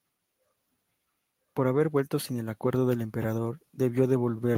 Por haber vuelto sin el acuerdo del emperador, debió devolver